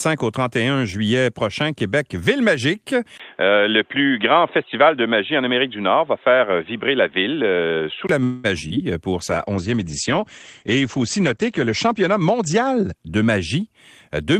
25 au 31 juillet prochain. Québec, ville magique, euh, le plus grand festival de magie en Amérique du Nord, va faire euh, vibrer la ville euh, sous la magie pour sa 11e édition. Et il faut aussi noter que le championnat mondial de magie